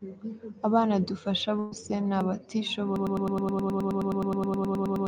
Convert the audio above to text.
Abana dufasha bose ni abatishoboye,